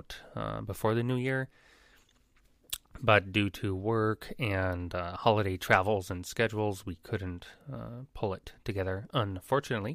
uh, before the new year but due to work and uh, holiday travels and schedules, we couldn't uh, pull it together, unfortunately.